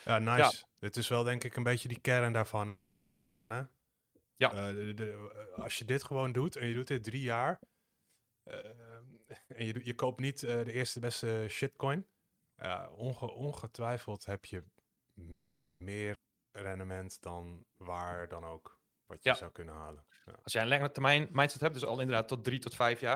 Ja, nice. het Dit is wel denk ik een beetje die kern daarvan, hè? Ja. Eh, als je dit gewoon doet en je doet dit drie jaar... Eh, en je, je koopt niet eh, de eerste beste shitcoin... Onge, ongetwijfeld heb je meer rendement dan waar dan ook wat je zou kunnen halen. Ja. Als jij een langere termijn mindset hebt, dus al inderdaad tot drie tot vijf jaar,